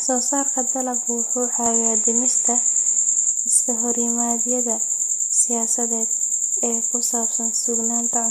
Wax-soo-saarka dalaggu wuxuu caawiyaa dhimista iskahorimaadyada siyaasadeed ee ku saabsan sugnaanta